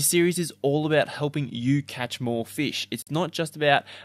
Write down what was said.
series is all about helping you catch more fish. It's not just about